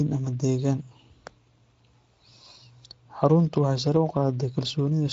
ama deegaan. Xaruntu waxay sare u qaaday kalsoonida